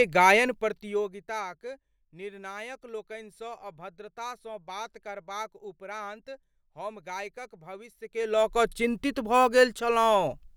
गायन प्रतियोगिताक निर्णायकलोकनिसँ अभद्रतासँ बात करबाक उपरान्त हम गायकक भविष्यकेँ लय कऽ चिन्तित भऽ गेल छलहुँ।